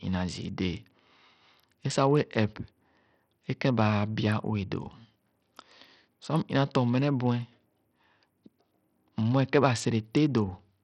ina zii déé, é sah wee ep. ẽ kén bãã bia ue doo. Sor m-ina tɔ menebue, m-mue kẽn ba sere teh dõõ,